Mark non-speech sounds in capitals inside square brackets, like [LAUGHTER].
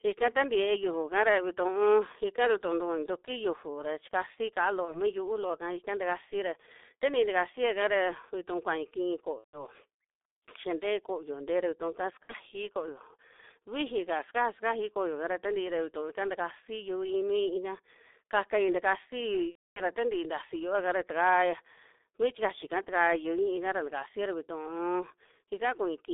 Ika ta nte yiee yuku'ka ra vituu, ika ra ntu tu [UNINTELLIGIBLE] kui ntukui yuju ra chikasi kaa looa, mi yuu looa'ka ika nta kasi ra ta ntii takasia'ka ra vitu kuai kii koyo, [NOISE] xia ntee koyo ntee ra vituu ika sakajai koyo, viji ka sakaja, sakajai koyo'ka ra tantii ra vituu ika ntakasi yu'u i'ín, mi i'ín ka kakai takasi ra tantii ntasi yuvaka ra takai mi tikachi'ka, takai yu'u i'ínka ra takasia ra vituu ika kui kii